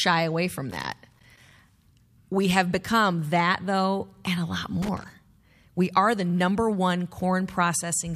shy away from that. We have become that, though, and a lot more. We are the number one corn processing